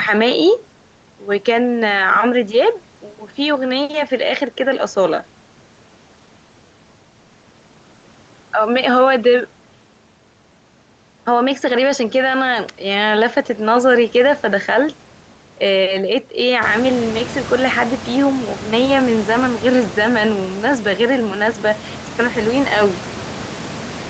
وحماقي وكان آه، عمرو دياب وفي أغنية في الآخر كده الأصالة أو م- هو ده هو ميكس غريب عشان كده أنا يعني لفتت نظري كده فدخلت آه، لقيت إيه عامل ميكس لكل حد فيهم أغنية من زمن غير الزمن ومناسبة غير المناسبة بس كانوا حلوين قوي